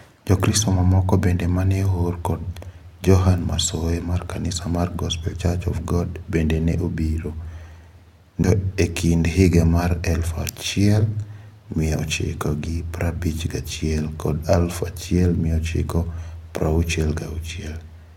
Jokristo mamoko bende mane oor kod Johane Masowe mar kanisa mar Gospel Church of God bende ne obiro. e kind higa mar eluf achiel mia ochiko gi prabich gachiel kod eluf achiel mia ochiko prauchiel gi achiel.